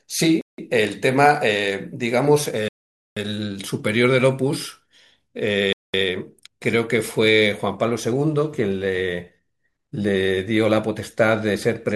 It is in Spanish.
Sí, el tema, eh, digamos, el superior del Opus, eh, creo que fue Juan Pablo II quien le, le dio la potestad de ser